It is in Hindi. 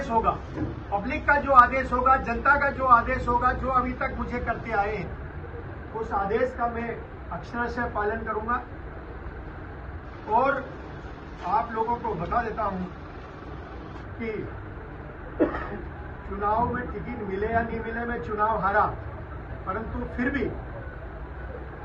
होगा पब्लिक का जो आदेश होगा जनता का जो आदेश होगा जो अभी तक मुझे करते आए हैं उस आदेश का मैं अक्षरशः पालन करूंगा और आप लोगों को बता देता हूं कि चुनाव में टिकट मिले या नहीं मिले मैं चुनाव हारा परंतु फिर भी